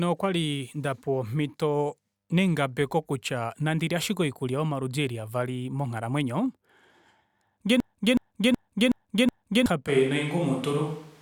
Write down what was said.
okwali ndapewa omito nengabeko kutya nandilya ashike oikulya yomaludi eli avali monghalamwenyo, ngeno koihape noingumutulu